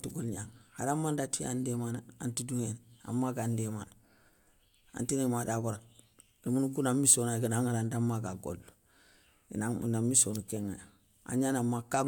nta golignanŋa, khara ma nda ti ya ndémana, ante dounŋéné ama gan ndémana, antini mada awara, lémounou kou na missona igana nŋwori anda ma ga golo inam ina missono kénŋa, agnana ma